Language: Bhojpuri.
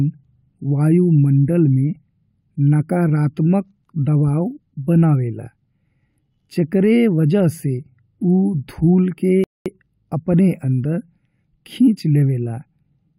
वायुमंडल में नकारात्मक दबाव बनावेला। जेकर वजह से ऊ धूल के अपने अंदर खींच लेवेला,